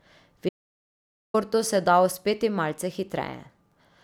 V športu se da uspeti malce hitreje.